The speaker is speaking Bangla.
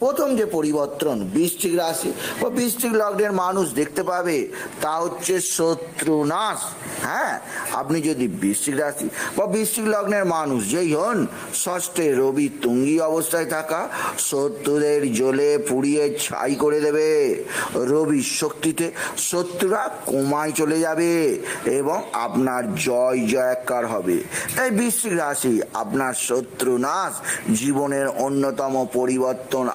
প্রথম যে পরিবর্তন বৃষ্টিক রাশি বা বৃষ্টিক লগ্নের মানুষ দেখতে পাবে তা হচ্ছে শত্রুনাশ হ্যাঁ আপনি যদি বৃশ্চিক রাশি বা বৃশ্চিক লগ্নের মানুষ যেই হন ষষ্ঠে রবি তুঙ্গি অবস্থায় থাকা শত্রুদের জলে পুড়িয়ে ছাই করে দেবে রবি শক্তিতে শত্রুরা কমায় চলে যাবে এবং আপনার জয় জয়াকার হবে তাই বৃশ্চিক রাশি আপনার শত্রু নাশ জীবনের অন্যতম পরিবর্তন